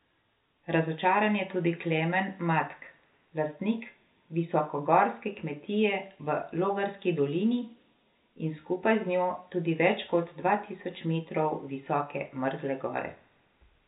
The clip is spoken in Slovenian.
Razočaran je tudi Klemen Matk, lastnik visokogorske kmetije v Logarski dolini in skupaj z njo tudi več kot dva tisoč metrov visoke Mrzle gore.